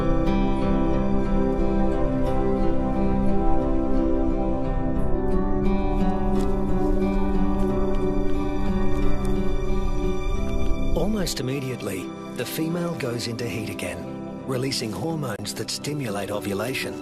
Almost immediately, the female goes into heat again, releasing hormones that stimulate ovulation.